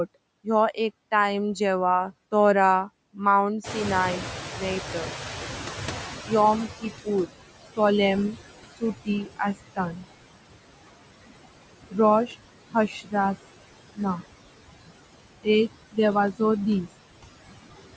योह येह टाइम जेव्हा तोराह, माउंट सायनाई, मेईतात। यॉम किप्पुर: सॉलम सुटी असतान। रोश हाशनाह: एक देवाचो दिवस